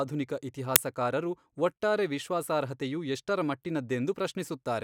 ಆಧುನಿಕ ಇತಿಹಾಸಕಾರರು ಒಟ್ಟಾರೆ ವಿಶ್ವಾಸಾರ್ಹತೆಯು ಎಷ್ಟರಮಟ್ಟಿನದ್ದೆಂದು ಪ್ರಶ್ನಿಸುತ್ತಾರೆ.